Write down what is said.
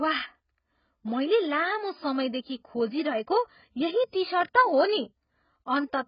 वाह! मैले लामो समयदेखि खोजिरहेको यही टिसर्ट त हो नि। अन्ततः